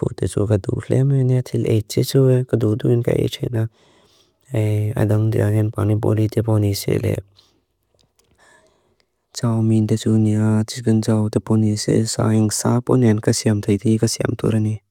food teto kadu flame niya, til eti teto e. Kadu duin ka eti na. E aidang diya kan pani poli tepo nísi le. Tsao min tetu niya tisgan tsao tepo nísi saa enk saa ponen ka siyam tete e ka siyam turani.